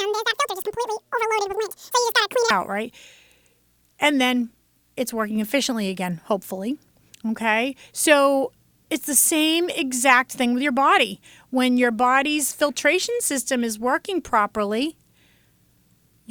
and there's that filter just completely overloaded with lint. So you just got to clean it out, right? And then it's working efficiently again, hopefully. Okay. So it's the same exact thing with your body. When your body's filtration system is working properly,